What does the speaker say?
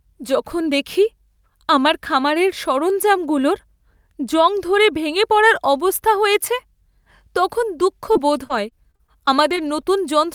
যখন দেখি আমার খামারের সরঞ্জামগুলোর জং ধরে ভেঙে পড়ার অবস্থা হয়েছে, তখন দুঃখ বোধ হয়। আমাদের নতুন